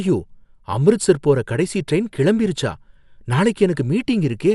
அம்ரித்சர் போற கடைசி ட்ரெயின் கிளம்பிருச்சா? நாளைக்கு எனக்கு மீட்டிங் இருக்கே,